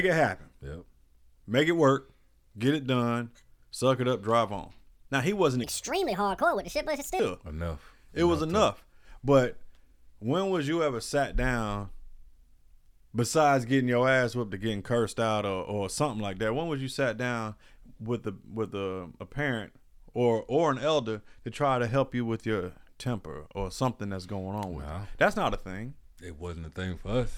it happen. Yep. Make it work. Get it done. Suck it up. Drive on. Now he wasn't extremely hardcore with the shit, but it's still enough. It enough was enough. To- but when was you ever sat down besides getting your ass whooped or getting cursed out or, or something like that, when was you sat down with the with a, a parent or or an elder to try to help you with your temper or something that's going on with wow. That's not a thing. It wasn't a thing for us.